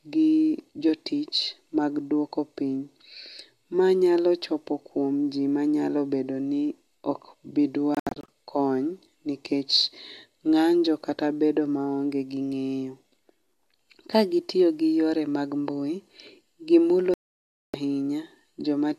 gi jotich mag duoko piny manyalo chopo kuom ji manyalo bed oni okbiduar kony nikech ng’anjo kata bedo maonge gi ng’eyo. Ka gitiyo gi yore mag mbui, gimulo ahinya joma